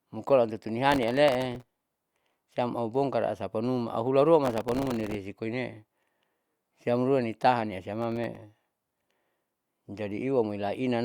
Mukolaam tutuni alialee siam aubongkar iasapa koinuma auhularoa tapamnuma nirikoine siam ruani tanisiama mee jadi iuamoi lainanam